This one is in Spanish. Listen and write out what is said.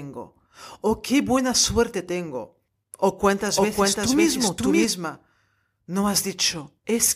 tengo? ¿O qué buena suerte tengo? ¿O cuántas veces tú mismo, tú misma, no has dicho, es